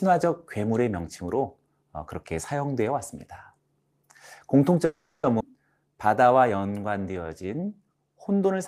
신화적 괴물의 명칭으로 어, 그렇게 사용되어 왔습니다. 공통점은 바다와 연관되어진 혼돈을